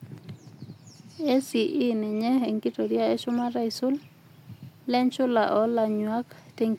ACE ninye enkitoria eshumata aisul lenchula oolanyuak